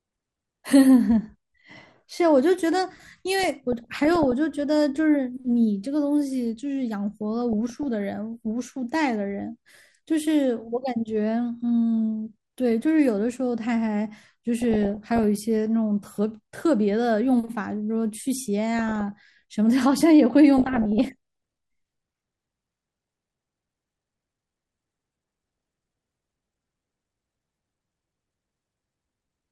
是啊，我就觉得，因为我还有，我就觉得，就是米这个东西，就是养活了无数的人，无数代的人，就是我感觉，嗯，对，就是有的时候它还就是还有一些那种特特别的用法，就是说驱邪呀、什么的，好像也会用大米。